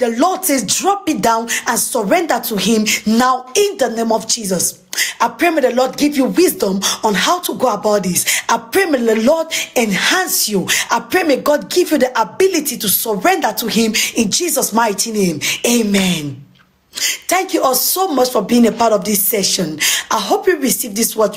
The Lord says, drop it down and surrender to Him now in the name of Jesus. I pray may the Lord give you wisdom on how to go about this. I pray may the Lord enhance you. I pray may God give you the ability to surrender to Him in Jesus' mighty name. Amen. Thank you all so much for being a part of this session. I hope you receive this word